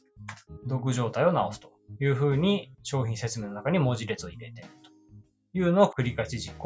毒状態を直すというふうに商品説明の中に文字列を入れているというのを繰り返し実行